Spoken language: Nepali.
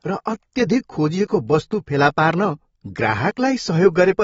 र अत्यधिक खोजिएको वस्तु फेला पार्न ग्राहकलाई सहयोग गरेपछि,